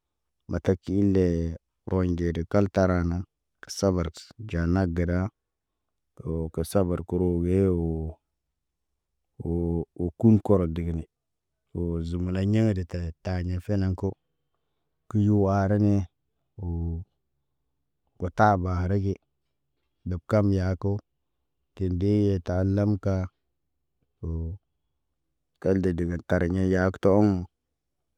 Matak ilee roɲ dede kal tarana kə sabar kə ɟaa nag gidaa woo kə sabar kə roɓeewoo. Woo, wo kum kɔo digin woo zumalaɲ ɲaadə tə taɲa feneŋg ko kiyo ara nee, woo wo ta bara ge. Dab kam yaako deb geeye ta alam ka woo ka dede gə tariɲa yaagə ə oom.